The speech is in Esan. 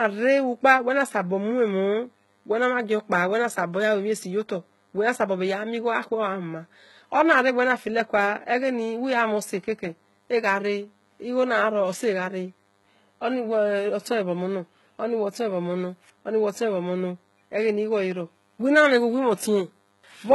uhukpa uwegha gha mhen enigho na uwigha mhen ose keke oniewe otinmenor oni-we otimenor ose kekel egheni uwigha mhen otien kekel